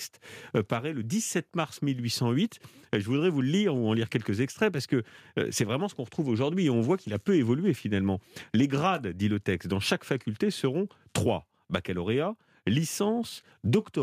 paraît le 17 mars 1808. Euh, je voudrais vous le lire ou en lire quelques extraits parce que euh, c'est vraiment ce qu'on retrouve aujourd'hui et on voit qu'il a peu évolué finalement. Les grades, dit le texte, dans chaque faculté seront trois. Baccalauréat, licence, doctorat.